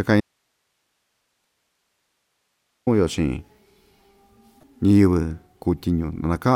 cha‑ka'in natu'un‑yo chi'in ñiyɨvɨ kuu tyiñu na naka'an‑yo